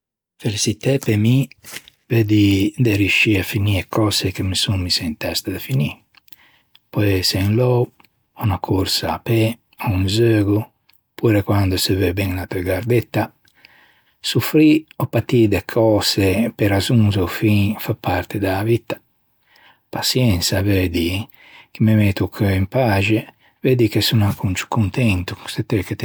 Feliçitæ pe mi, veu dî de reiscî de finî e cöse che me son misso inta testa de finî. Peu ëse un lou, ò unna corsa à pê, ò un zeugo, opure quande se veu ben à unna teu gardetta. Soffrî ò patî de cöse pe razzonze o fin fa parte da vitta. Paçiensa, veu dî che me metto o cheu in paxe, veu dî che son ancon ciù contento, cöse ti veu che